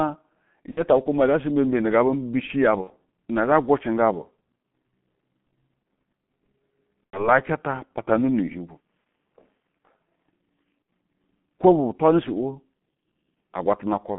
maa, ijetɛ abu kwube zha she mo bu mbiyono gabu mbishi nyabu na zha gwucenga bu, alaace ata patane nu utiuhiu bu. Kwo bu bu twane shɛ ʊro, agwatana kwube